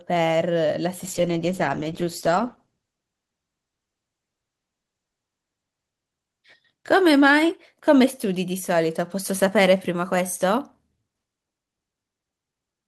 per la sessione di esame, giusto? Come mai? Come studi di solito? Posso sapere prima questo?